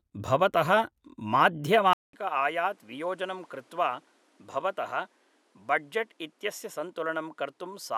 भवतः माध्यमासिकआयात् वियोजनं कृत्वा भवतः बड्जट्इत्यस्य सन्तुलनं कर्तुं